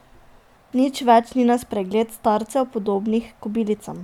Nič več ni na spregled starcev, podobnih kobilicam.